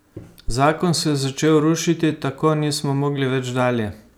Zakon se je začel rušiti, tako nismo mogli več dalje.